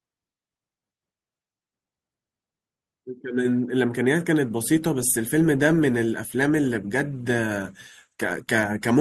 كمان الامكانيات كانت بسيطه بس الفيلم ده من الافلام اللي بجد آه، ك ك